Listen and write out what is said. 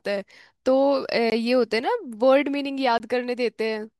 है तो अ, ये होते हैं ना वर्ड मीनिंग याद करने देते हैं